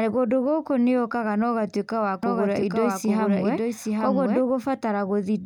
kũndũ gũkũ nĩũkaga na ũgatuĩka wa kũgũra indo ici hamwe, kuoguo ndũgũbatara gũtinda